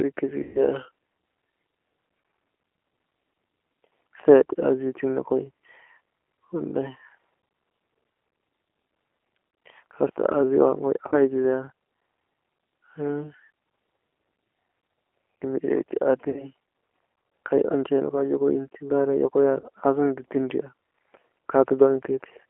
kaa seeti aa zii tiŋ nokoy hasa aaziiwaŋ wey akay ti zaa, nimiree ti aa tiri, kay andrin kaa yokoyin ti laala yokoyan kaa tudaŋ tee ti